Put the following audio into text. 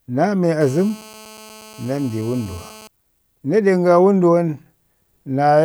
naa me azəm, nan di wənduwa. Na den ga wənduwan, naa